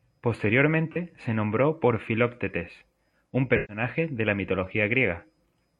Posteriormente se nombró por Filoctetes, un personaje de la mitología griega.